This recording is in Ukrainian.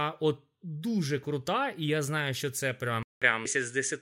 от дуже крута, і я знаю, що це прям, прям 10 з 10,